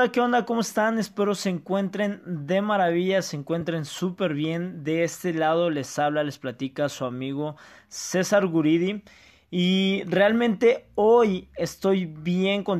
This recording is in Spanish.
¿Qué onda? ¿Cómo están? Espero se encuentren de maravilla, se encuentren súper bien. De este lado les habla, les platica su amigo César Guridi. Y realmente hoy estoy bien